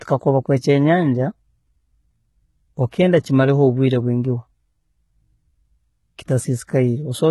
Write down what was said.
kakuba bakuha ekyenyanja okenda kimareho obwiire bwiingiho kitasiisikaire, osobola